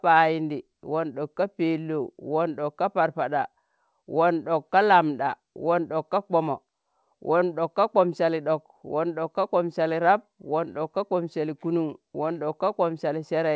payindi, won ɗok ka Pelou, won ɗok ka parpaɗa, won ɗok ka lambɗa, won ɗok ka kpomo, won ɗok ka kpom sali ɗok, won ɗok ka kpom sali rab, won ɗok ka kpom sali kunun, won ɗok ka kpom sali serai,